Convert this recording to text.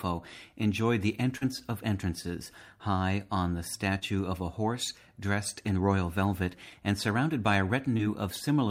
enjoyed the entrance of entrances, high on the statue of a horse dressed in royal velvet and surrounded by a retinue of similarly